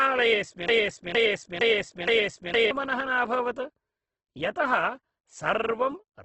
पुस्तकालयेऽस्मिन् मनः न अभवत्, यतः सर्वं